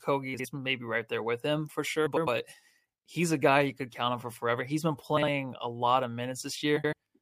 Okogie is maybe right there with him for sure, but he's a guy you could count on for forever. He's been playing a lot of minutes this year,